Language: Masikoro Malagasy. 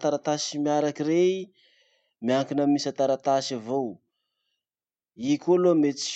taratasy miaraky rey, miankina amy isa taratasy avao. I koa aloha mety tsy